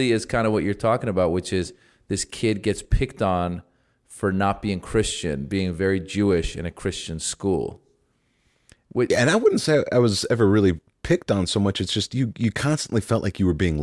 is kind of what you're talking about, which is this kid gets picked on for not being Christian, being very Jewish in a Christian school. Which, yeah, and I wouldn't say I was ever really picked on so much. It's just you you constantly felt like you were being